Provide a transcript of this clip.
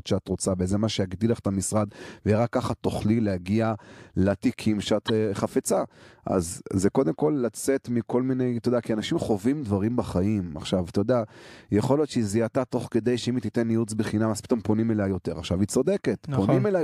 שאת רוצה, וזה מה שיגדיל לך את המשרד, ורק ככה תוכלי להגיע לתיקים שאת אה, חפצה. אז זה קודם כל לצאת מכל מיני, אתה יודע, כי אנשים חווים דברים בחיים. עכשיו, אתה יודע, יכול להיות שהיא זיהתה תוך כדי שאם היא תיתן ייעוץ בחינם, אז פתאום פונים אליה יותר. עכשיו, היא צודקת, נכון. פונים אליה